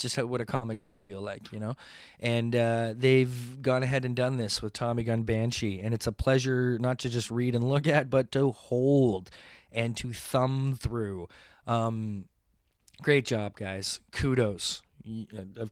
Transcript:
just how, what a comic feel like, you know? And uh, they've gone ahead and done this with Tommy Gun Banshee. And it's a pleasure not to just read and look at, but to hold and to thumb through. Um, great job, guys. Kudos. Uh, I've